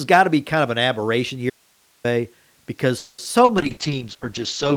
got to be kind of an aberration year 5A because so many teams are just so